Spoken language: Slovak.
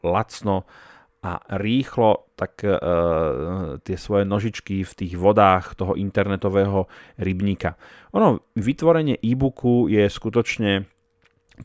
lacno a rýchlo tak e, tie svoje nožičky v tých vodách toho internetového rybníka. Ono, vytvorenie e-booku je skutočne